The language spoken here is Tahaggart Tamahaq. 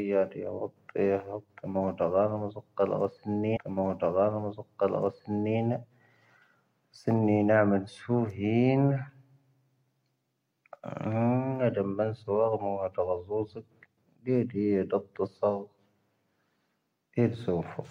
ⴷⵀⴰ ⵜⵙⴰ.